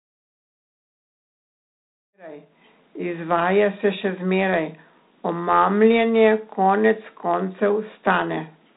Dovoljeno je še zmeraj, izvaja se še zmeraj, omamljenje konec koncev stane.